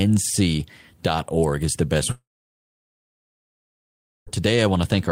NC org is the best today. I want to thank